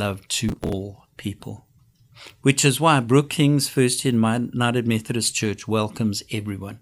love to all people, which is why Brookings First United Methodist Church welcomes everyone.